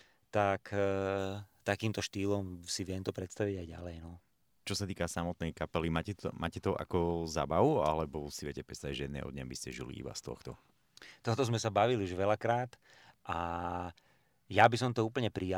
tak e, takýmto štýlom si viem to predstaviť aj ďalej, no. Čo sa týka samotnej kapely, máte to, máte to ako zábavu, alebo si viete predstaviť, že jedného dňa by ste žili iba z tohto? Toto sme sa bavili už veľakrát a ja by som to úplne prijal,